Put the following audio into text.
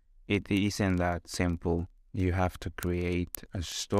it isn't that simple. You have to create a story